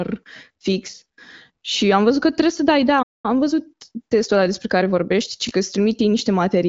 fix. Și am văzut că trebuie să dai, da, am văzut testul ăla despre care vorbești, ci că îți trimite niște